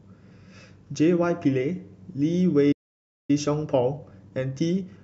J Y Pillay Lee Wei Song Paul and T